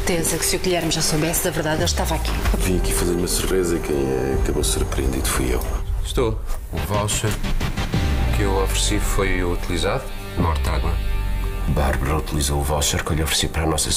certeza que se o Guilherme já soubesse da verdade, ele estava aqui. Vim aqui fazer uma surpresa e quem é acabou surpreendido fui eu. Estou. O voucher que eu ofereci foi utilizado? Morte água. Bárbara utilizou o voucher que eu lhe ofereci para a nossa